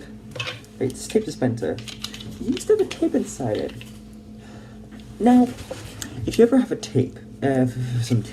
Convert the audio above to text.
right, it's tape dispenser. You used to have a tape inside it. Now, if you ever have a tape, uh, some